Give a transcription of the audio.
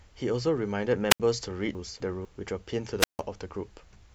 he also reminded members to read the rules which was pinned to the top of the group